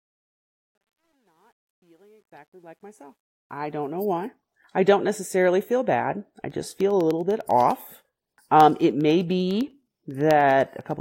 today, but I'm not feeling exactly like myself. I don't know why. I don't necessarily feel bad. I just feel a little bit off. Um, it may be that a couple